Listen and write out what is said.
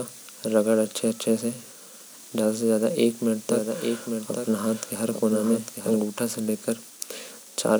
अच्छे से रगड़ आऊ ओकर। बाद दो मिनट तक हाथ का रगड़े